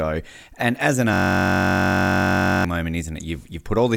ago and as an moment isn't it you've you've put all this